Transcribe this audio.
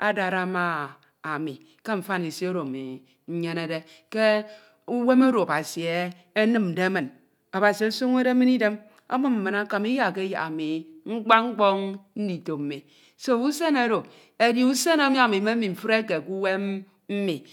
adara ma ami ke mfan isi oro ami nyenede k’uwem oro Abasi enimde min, Abasi osoñode min idem amum min akama iyakke yak ami mkpa mkpñ ndito mmi do usen oro edi usen emi ami mme mma mfreke k’uwem mmi.